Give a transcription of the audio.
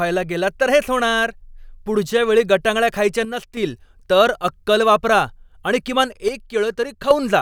पोहायला गेलात तर हेच होणार. पुढच्या वेळी गटांगळ्या खायच्या नसतील तर अक्कल वापरा आणि किमान एक केळं तरी खाऊन जा.